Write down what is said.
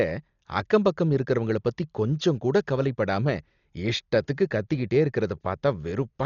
அக்கம் பக்கம் இருக்கரவங்கள பத்தி கொஞ்சம்கூட கவலை படாம இஷ்டத்துக்கு கத்திகிட்டே இருக்கறத பாத்தா வெறுப்பா